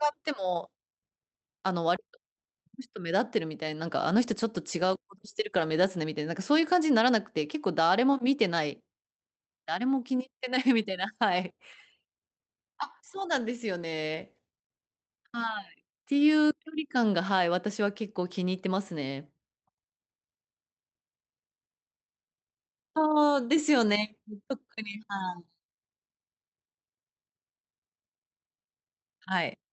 ても、あの、割の人目立ってるみたいな、なんかあの人ちょっと違うことしてるから目立つねみたいな、なんかそういう感じにならなくて、結構誰も見てない、誰も気に入ってないみたいな、はい。あ、そうなんですよね。はい。っていう距離感が、はい、私は結構気に入ってますね。そうですよね。特に、はい。はい。